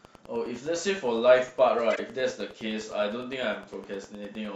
oh if let's say for life part right if that's the case I don't think I'm procrastinating or